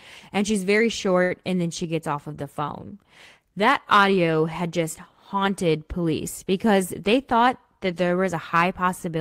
And she's very short, and then she gets off of the phone. That audio had just haunted police because they thought that there was a high possibility